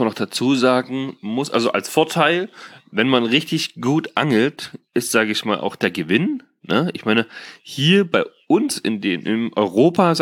man noch dazu sagen muss, also als Vorteil, wenn man richtig gut angelt, ist, sage ich mal, auch der Gewinn. Ne? Ich meine, hier bei uns, in, den, in Europa,